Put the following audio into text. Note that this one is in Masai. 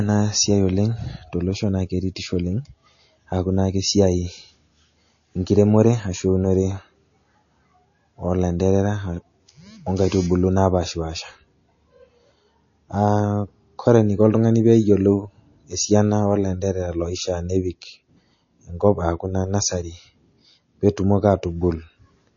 enasiai oleng' tolosho naa keretisho oleng' aaku nake esiai enkiremore ashuu eunore olanteerera onkaitubulu napashpaasha. [Aa] kore eneiko oltung'ani peeyiolou esiana olanteerera loishaa nepik enkop aaku naa nursery peetumoki aatubul